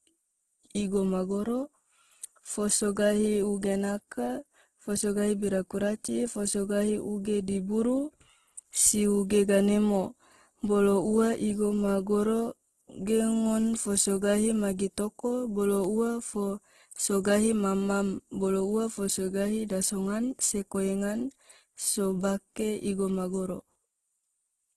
igo magoro, foso gahi uge naka, fosogahi bira kuraci, fosogahi uge diburu si uge ganemo, bolo ua igo ma goro ge ngon fosogahi magi toko. bolo ua fo so gahi mam-mam. bolo ua fosogahi daso ngan se koi ngan so bake iko ma goro.